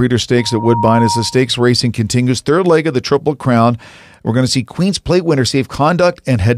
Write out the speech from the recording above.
Breeder Stakes at Woodbine as the stakes racing continues. Third leg of the Triple Crown. We're going to see Queen's Plate winner Safe Conduct and